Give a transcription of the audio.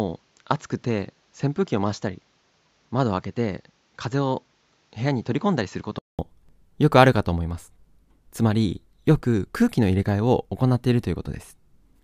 も暑くて扇風機を回したり窓を開けて風を部屋に取り込んだりすることもよくあるかと思いますつまりよく空気の入れ替えを行っているということです